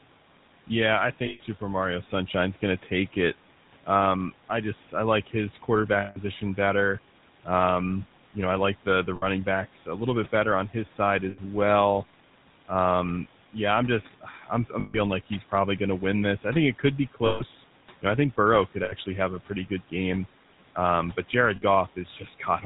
Yeah, I think Super Mario Sunshine's going to take it. Um, I just I like his quarterback position better. Um, you know, I like the the running backs a little bit better on his side as well. Um, yeah, I'm just I'm I'm feeling like he's probably going to win this. I think it could be close. You know, I think Burrow could actually have a pretty good game. Um, but Jared Goff is just god